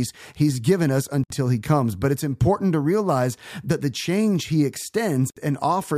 he's given us until he comes. But it's important to realize that the change he extends and offers